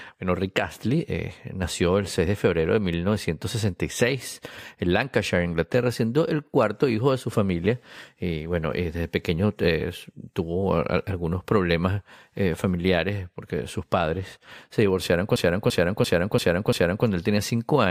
Bueno, Rick Astley eh, nació el 6 de febrero de 1966 en Lancashire, Inglaterra, siendo el cuarto hijo de su familia. Y bueno, eh, desde pequeño eh, tuvo algunos problemas familiares porque sus padres se divorciaron cuando él tenía cinco